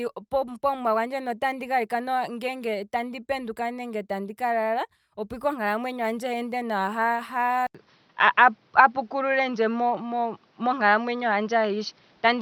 notandi kala pomuwa gwandje notandi galikana uuna tandi penduka nenge tandi kalala, opo ike onkalamwenyo handje heende nawa, a pukululendje mo- monkalamwenyo handje ahishe, tandi